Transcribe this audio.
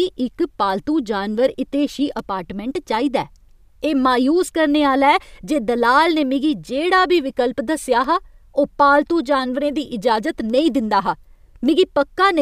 इक पालतू जानवर हितेशी अपार्टमेंट चाहिदा ऐ। एह् मायूस करने आह्‌ला ऐ जे दलाल ने मिगी जेह्ड़ा बी विकल्प दस्सेआ हा, ओह् पालतू जानवरें दी इजाजत नेईं दिंदा हा। मिगी पक्का